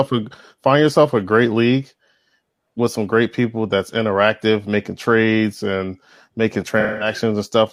a find yourself a great league with some great people that's interactive, making trades and making transactions and stuff